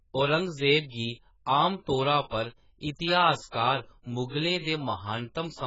औरंगजेब गी आमतौरा पर इतिहासकार मुगलें दे महानतम